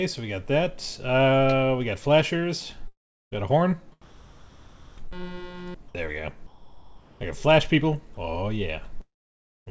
so we got that. Uh, we got flashers. We got a horn. There we go. I got flash people. Oh, yeah.